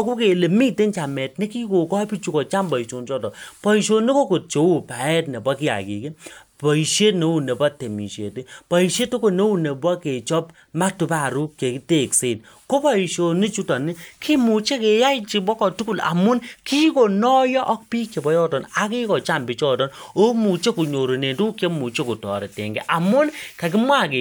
kele miten chamet nekikokoi bichuto kocham boishonichuto boishonik okot neu baet nebo kiagiki boishet neu nebo temisheti boishet akot neu nebo kechop matubaruk chekiteksen koboishonichutoni kimuche keyai chebokotugul amun kikonoyo ak biik cheboyotoni ak kikocham bichotok omuche konyorunen tuguk chemuche kotoretengee amun kakimwa